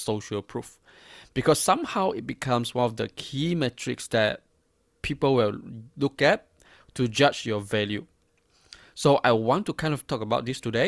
social proof because somehow it becomes one of the key metrics that people will look at to judge your value. So I want to kind of talk about this today